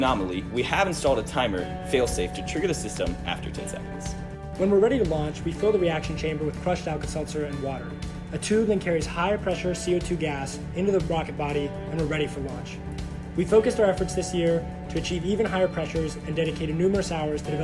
anomaly, we have installed a timer failsafe to trigger the system after 10 seconds. When we're ready to launch, we fill the reaction chamber with crushed Alka-Seltzer and water. A tube then carries high pressure CO2 gas into the rocket body and we're ready for launch. We focused our efforts this year to achieve even higher pressures and dedicated numerous hours to